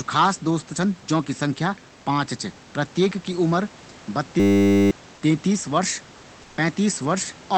खास दोस्त छन। ज्यूँकि संख्या पांच च। और ज्यूँकि उम्र बत्तीस ,तेतीस ,पैतीस और